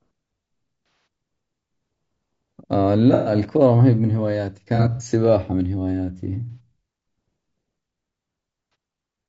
آه لا الكورة ما هي من هواياتي كانت السباحة من هواياتي